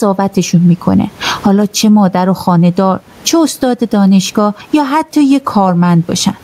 قضاوتشون میکنه حالا چه مادر و خاندار چه استاد دانشگاه یا حتی یه کارمند باشن